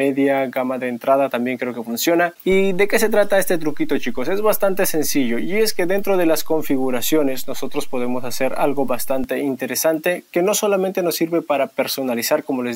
media, gama de entrada, también creo que funciona. ¿Y de qué se trata este truquito, chicos? Es bastante sencillo y es que dentro de las configuraciones nosotros podemos hacer algo bastante interesante que no solamente nos sirve para personalizar, como les